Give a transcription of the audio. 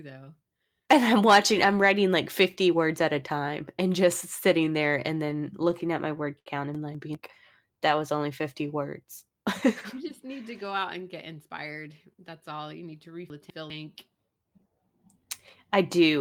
though. And I'm watching, I'm writing like 50 words at a time and just sitting there and then looking at my word count and being like, that was only 50 words. you just need to go out and get inspired. That's all. You need to refill the tank. I do.